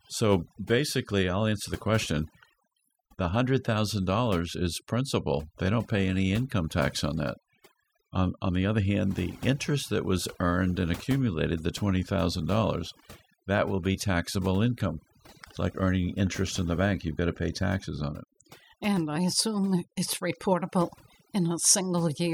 So basically, I'll answer the question the $100,000 is principal. They don't pay any income tax on that. On, on the other hand, the interest that was earned and accumulated, the $20,000, that will be taxable income. It's like earning interest in the bank. You've got to pay taxes on it. And I assume it's reportable in a single year?